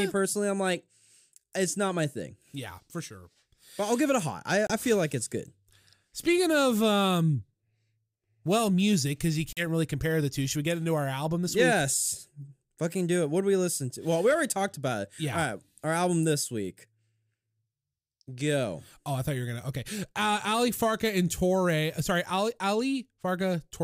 me personally, I'm like, it's not my thing. Yeah, for sure. But I'll give it a hot. I, I feel like it's good. Speaking of, um, well, music, because you can't really compare the two. Should we get into our album this yes. week? Yes. Fucking do it. What do we listen to? Well, we already talked about it. Yeah. All right. Our album this week. Go. Oh, I thought you were gonna. Okay, uh, Ali Farka and Touré. Uh, sorry, Ali Ali Farka